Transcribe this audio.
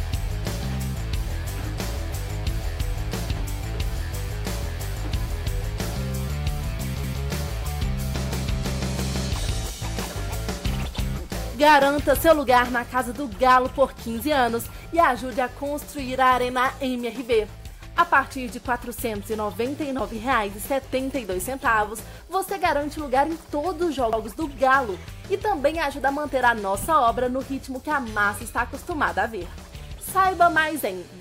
Garanta seu lugar na Casa do Galo por 15 anos e ajude a construir a Arena MRV. A partir de R$ 499,72, você garante lugar em todos os jogos do Galo e também ajuda a manter a nossa obra no ritmo que a massa está acostumada a ver. Saiba mais em